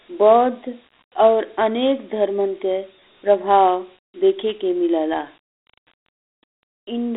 बौद्ध, और अनेक धरम के प्रभाव देखे के मिलेला।